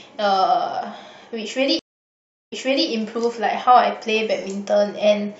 uh which really improve like how I play badminton and